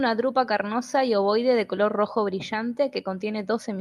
una drupa carnosa y ovoide de color rojo brillante que contiene dos